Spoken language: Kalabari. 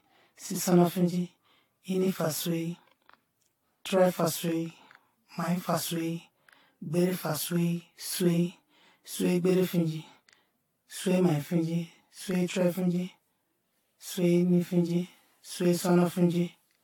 si sono finji, ini fa swei, trei fa swei, maifa swei gbere fa swei, swei, swei, gbere finji, swei mai finji, swei trei finji swei ini finji, swei sono finji,